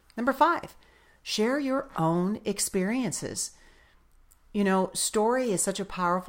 Number 5, share your own experiences. You know, story is such a powerful